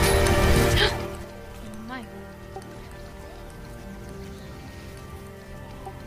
Hi.